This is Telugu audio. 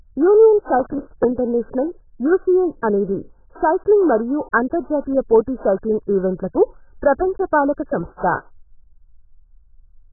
యూనియన్ సైక్లిస్ట్ ఇంటర్నేషనల్, యూసిఐ అనేది సైక్లింగ్ మరియు అంతర్జాతీయ పోటీ సైక్లింగ్ ఈవెంట్లకు ప్రపంచ పాలక సంస్థ.